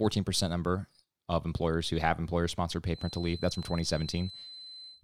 14% number of employers who have employer sponsored paid parental leave, that's from 2017.